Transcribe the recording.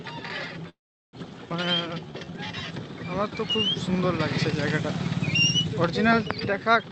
মানে আমার তো খুব সুন্দর লাগছে জায়গাটা অরিজিনাল দেখা একটা